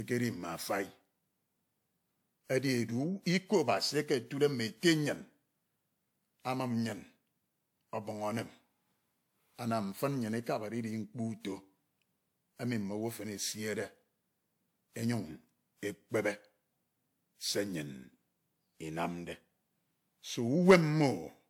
ekedi mme afai, edi edu iko Abasi eke etide mme ete nnyin amum nnyin ọbiñ enim, anam mfin unyin ikabade idi mkpo uto emi mme owu efen esiede enyuñ ekpebe se nnyin inamde, se o uwem mmo